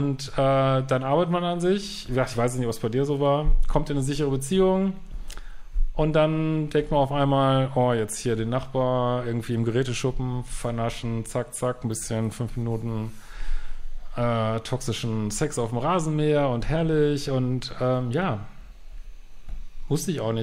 und äh, dann arbeitet man an sich. Ich weiß nicht, was bei dir so war. Kommt in eine sichere Beziehung, und dann denkt man auf einmal, oh, jetzt hier den Nachbar irgendwie im Geräteschuppen vernaschen, zack, zack, ein bisschen fünf Minuten äh, toxischen Sex auf dem Rasenmäher und herrlich und ähm, ja, musste ich auch